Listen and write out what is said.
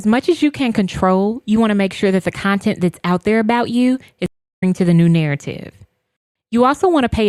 much as you can control, you want to make sure that the content that's out there about you is to the new narrative. You also want to pay